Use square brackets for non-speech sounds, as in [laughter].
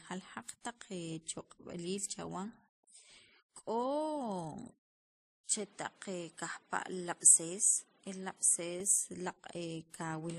jaljaq taq choq'b'aliil chawan, k'o chetaq [hesitation] kajpa' lab'tzees, e lab'tzees laaq' kawilan